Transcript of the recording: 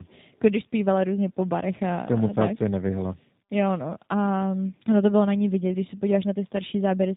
Jako když zpívala různě po barech a Tomu se asi nevyhla. Jo, no. A no, to bylo na ní vidět, když se podíváš na ty starší záběry z